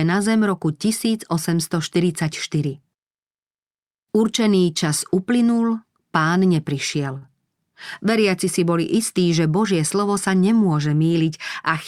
na zem roku 1844. Určený čas uplynul, pán neprišiel. Veriaci si boli istí, že Božie slovo sa nemôže míliť a